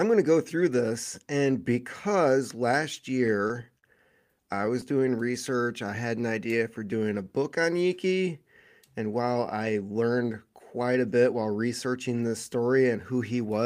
going to go through this, and because last year I was doing research, I had an idea for doing a book on Yeakey, and while I learned quite a bit while researching this story and who he